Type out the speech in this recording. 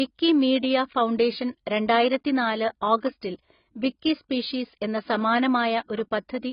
Wikimedia foundation രണ്ടായിരത്തിനാല് ഓഗസ്റ്റിൽ 'Wikispecies' എന്ന സമാനമായ ഒരു പദ്ധതി